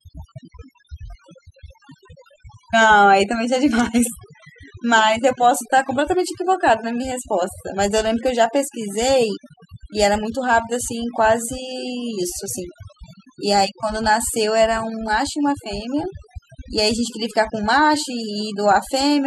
Não, aí também já é demais. Mas eu posso estar completamente equivocada na minha resposta. Mas eu lembro que eu já pesquisei e era muito rápido, assim, quase isso, assim. E aí, quando nasceu, era um macho e uma fêmea. E aí a gente queria ficar com o macho e doar a fêmea,